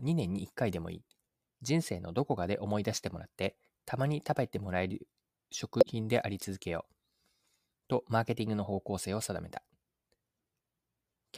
2年に1回でもいい。人生のどこかで思い出してもらって、たまに食べてもらえる食品であり続けよう。と、マーケティングの方向性を定めた。キ